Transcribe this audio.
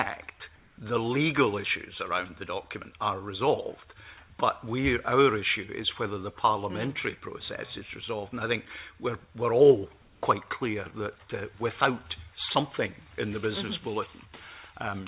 effect, the legal issues around the document are resolved. But we, our issue is whether the parliamentary mm. process is resolved. And I think we're, we're all quite clear that uh, without something in the business mm -hmm. bulletin, um,